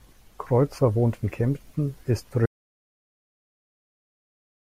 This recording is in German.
Kreuzer wohnt in Kempten, ist